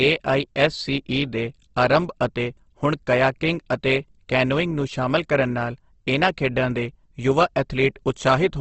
K I S C E ਦੇ ਆਰੰਭ ਅਤੇ ਹੁਣ ਕਯਾਕਿੰਗ ਅਤੇ ਕੈਨੋਇੰਗ ਨੂੰ ਸ਼ਾਮਲ ਕਰਨ ਨਾਲ ਇਨ੍ਹਾਂ ਖੇਡਾਂ ਦੇ ਯੁਵਾ ਐਥਲੀਟ ਉਤਸਾਹਿਤ